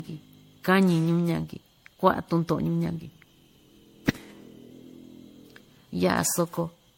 kañi ñuu ñanki, kuaꞌa tundoꞌo ñuu ñanki, yaꞌa soko